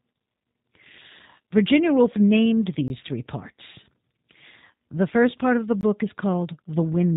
Virginia Woolf named these three parts. The first part of the book is called The